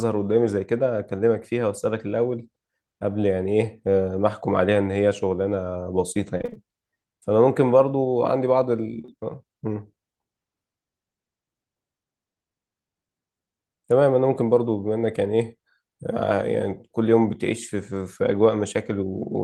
تظهر قدامي زي كده اكلمك فيها واسالك الاول قبل يعني ايه آه، ما احكم عليها ان هي شغلانه بسيطه يعني فانا ممكن برضو عندي بعض ال... آه، مم. تمام انا ممكن برضو بما انك يعني ايه آه، يعني كل يوم بتعيش في, في, في اجواء مشاكل و-